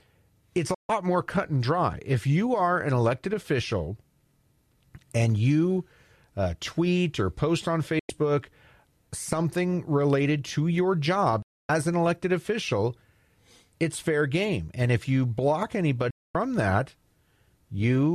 it's a lot more cut and dry. If you are an elected official and you uh, tweet or post on Facebook something related to your job as an elected official, it's fair game. And if you block anybody from that, you